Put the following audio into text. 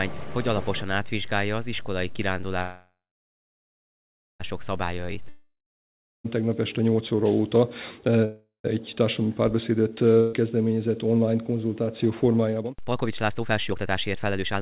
hogy alaposan átvizsgálja az iskolai kirándulások szabályait. tegnap este 8 óra óta e, egy társadalmi párbeszédet e, kezdeményezett online konzultáció formájában. Palkovics László felsőoktatásért felelős